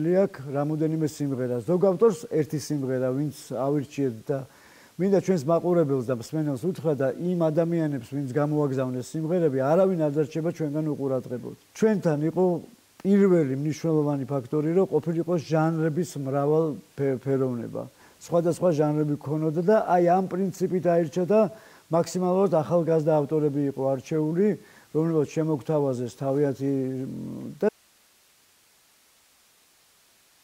აქვს რამოდენიმე სიმღერა. ზოგ ავტორს ერთი სიმღერა, ვინც ავირჩიეთ და მინდა ჩვენს მაყურებელს და მსმენელს უთხრა და იმ ადამიანებს, ვინც გამოაგზავნეს სიმღერები, არავინ არ დარჩება ჩვენგან უყურადღებოდ. ჩვენთან იყო პირველი მნიშვნელოვანი ფაქტორი, რომ ყოფილიყო ჟანრების მრავალ ფერონება. სხვადასხვა ჟანრები ქონოდა და აი ამ პრინციპით აირჩა და მაქსიმალურად ახალგაზრდა ავტორები იყო არჩეული, რომლებიც შემოგთავაზეს თავიათი და